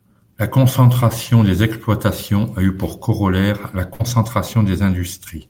La concentration des exploitations a eu pour corollaire la concentration des industries.